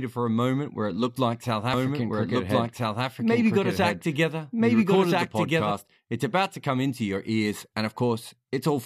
for a moment where it looked like South African cricket had maybe got its act together. We recorded the podcast. It's about to come into your ears. And of course, it's all